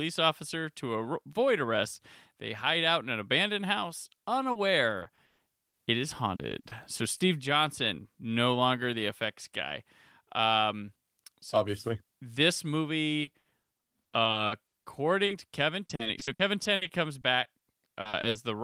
police officer to avoid arrest. They hide out in an abandoned house, unaware it is haunted. So Steve Johnson, no longer the effects guy. Um, so obviously, this movie, uh, according to Kevin Tenney, so Kevin Tenney comes back uh, as the